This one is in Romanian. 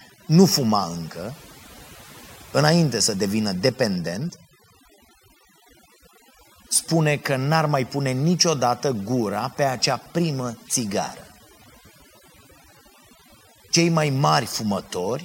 nu fuma încă, înainte să devină dependent, spune că n-ar mai pune niciodată gura pe acea primă țigară. Cei mai mari fumători